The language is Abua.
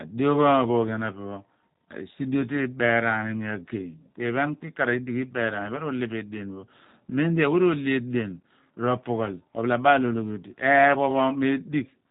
Dio pho ophooghian pho epe pho asuho di ikaraghi edighi iberaan iphen rohu bo edien pho. mon di awe rohu edien, rophughol r ' ophalabaal owghi eepho pho medigh